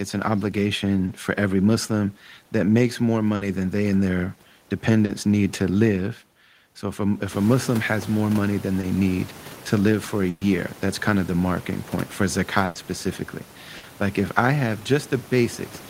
It's an obligation for every Muslim that makes more money than they and their dependents need to live so if a, if a Muslim has more money than they need to live for a year, that's kind of the marking point for zakat specifically. Like if I have just the basics,